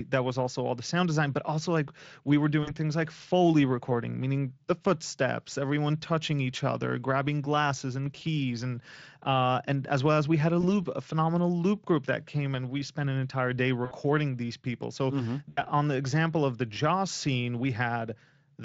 That was also all the sound design, but also like we were doing things like foley recording, meaning the footsteps, everyone touching each other, grabbing glasses and keys, and uh, and as well as we had a loop, a phenomenal loop group that came and we spent an entire day recording these people. So mm-hmm. on the example of the Jaws scene, we had